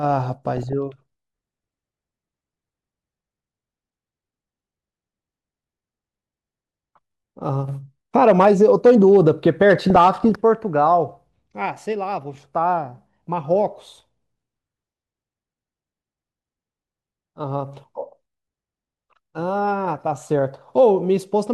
rapaz, eu. Ah. Cara, mas eu tô em dúvida, porque é pertinho da África e de Portugal. Ah, sei lá, vou chutar Marrocos. Aham. Ah, tá certo. Ô, minha esposa tá